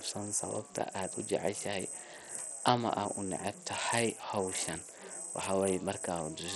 kusawansaboh, jaceshashay amah aa u naceebtahay ee hooshan waxaywaye marka mucjiso